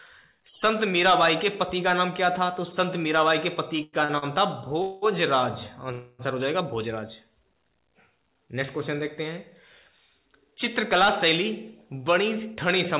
संत मीराबाई के पति का नाम क्या था तो संत मीराबाई के पति का नाम था भोजराज आंसर हो जाएगा भोजराज नेक्स्ट क्वेश्चन देखते हैं चित्रकला शैली बणी ठणी